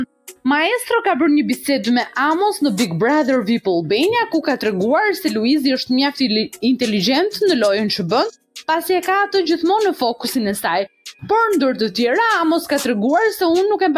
Maestro ka bërë një bisedë me Amos në Big Brother VIP Albania ku ka treguar se Luizi është mjaft inteligjent në lojën që bën pasi e ka atë gjithmonë në fokusin e saj. Por ndër të tjera, Amos ka të reguar se unë nuk e mbaj